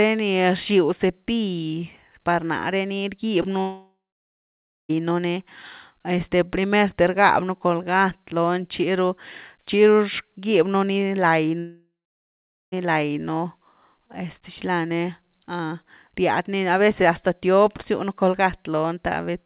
ni rxiu cepill par nare ni rgib nú nú ni, este primert’e rgaby nú colgat lonu tchiru. Tchiru rgib nú ni lai ni lai nú, este xila ni riad ni a veces hasta tiop rziu nú colgat lony